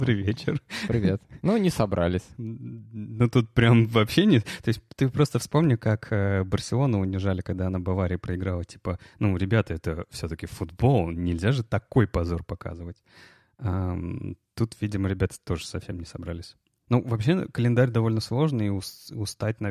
вечер. Привет. Ну, не собрались. Ну, тут прям вообще нет. То есть ты просто вспомни, как э, Барселону унижали, когда она Баварии проиграла. Типа, ну, ребята, это все-таки футбол, нельзя же такой позор показывать. Тут, видимо, ребята тоже совсем не собрались. Ну, вообще, календарь довольно сложный, и устать,